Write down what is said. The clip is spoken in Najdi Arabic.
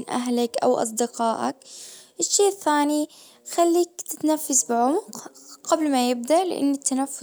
اهلك او اصدقائك الشيء الثاني خليك تتنفس بعمق قبل ما يبدأ لان التنفس